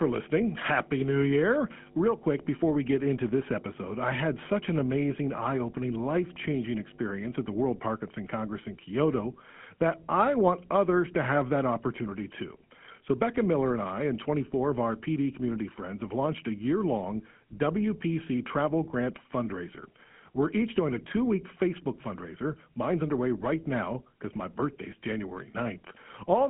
for listening. Happy New Year. Real quick, before we get into this episode, I had such an amazing, eye opening, life changing experience at the World Parkinson Congress in Kyoto that I want others to have that opportunity too. So, Becca Miller and I, and 24 of our PD community friends, have launched a year long WPC travel grant fundraiser. We're each doing a two week Facebook fundraiser. Mine's underway right now because my birthday's January 9th. All